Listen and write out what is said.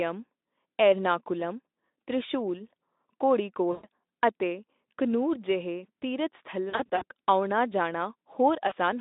ਏਰਣਾਕੁਲਮ, ਤ੍ਰਿਸ਼ੂਰ, ਕੋੜੀੱਕੋਡ ਅਤੇ ਕੰਨੂਰ ਜਿਹੇ ਤੀਰਥ ਸਥਲਾਂ ਤੱਕ ਆਉਣਾ ਜਾਣਾ ਹੋਰ ਅਸਾਨ